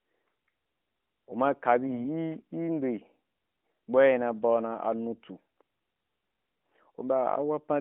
N ma ka bi ì ndo’i abua i na bau dan anutsu u, mbayaa a wapan